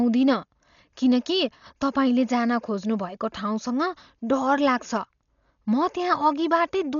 आउँदिनँ किनकि तपाईँले जान खोज्नुभएको ठाउँसँग डर लाग्छ। म त्यहाँ अघिबाटै